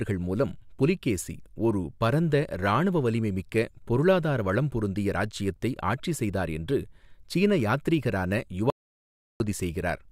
மூலம் புலிகேசி ஒரு பரந்த, இராணுவ வலிமை மிக்க, பொருளாதார வளம் பொருந்திய இராச்சியத்தை ஆட்சி செய்தார் என்று சீன யாத்திரீகரான உறுதி செய்கிறார்.